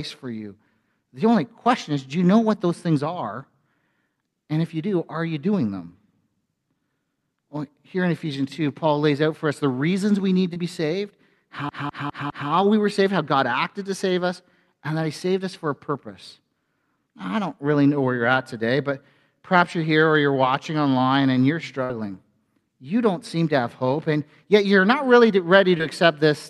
for you. The only question is do you know what those things are? And if you do, are you doing them? Well, here in Ephesians 2, Paul lays out for us the reasons we need to be saved, how we were saved, how God acted to save us, and that He saved us for a purpose. I don't really know where you're at today, but perhaps you're here or you're watching online and you're struggling. You don't seem to have hope, and yet you're not really ready to accept this